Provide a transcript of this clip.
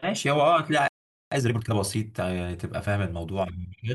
ماشي هو اه هتلاقي عايز ريبورت كده بسيط آه، يعني تبقى فاهم الموضوع مش هيطلب